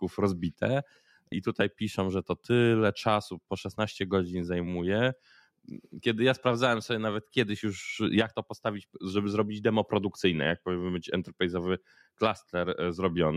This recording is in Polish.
rozbite. I tutaj piszą, że to tyle czasu po 16 godzin zajmuje. Kiedy ja sprawdzałem sobie nawet kiedyś już, jak to postawić, żeby zrobić demo produkcyjne, jak powinien być enterprise'owy cluster e, zrobiony,